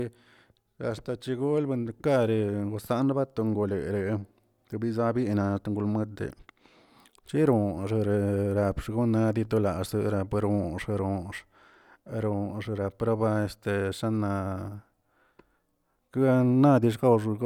axta chegon benkare gozambana tongorereꞌ ti biza bina tongolmuete, cheron xenxe labxiogani toda será paronxə ronxə per xonx oraparbata este shana kenadi xkazi xgonxgon